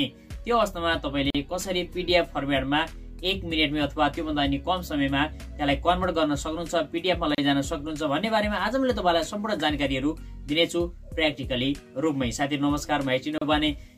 त्यो अवस्थामा तपाईँले कसरी पिडिएफ फर्मेटमा एक मिनटमै अथवा त्योभन्दा अनि कम समयमा त्यसलाई कन्भर्ट गर्न सक्नुहुन्छ पिडिएफमा लैजान सक्नुहुन्छ भन्ने बारेमा आज मैले तपाईँलाई सम्पूर्ण जानकारीहरू दिनेछु प्र्याक्टिकली रूपमै साथी नमस्कार म हेटिनु भने